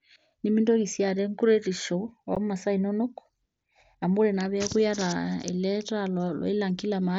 nimintoki sii aata enkuretisho omasaa inonok amu ore naa peeku iyata ele taa loo loilang kila